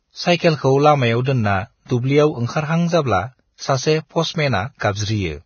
साइखेलखौ लामायाव दोन्ना दुब्लियाव औंखारहां जाब्ला सासे पोस्टमेन आ गाबज्रियो